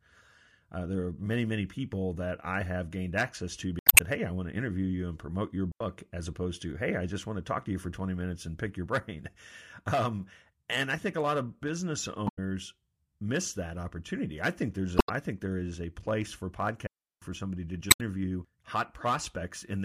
Uh, there are many, many people that I have gained access to Hey, I want to interview you and promote your book as opposed to, Hey, I just want to talk to you for 20 minutes and pick your brain. Um, and I think a lot of business owners miss that opportunity. I think there's I think there is a place for podcasting for somebody to just interview hot prospects in